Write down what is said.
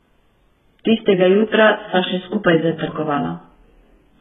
Tistega jutra sva še skupaj zajtrkovala.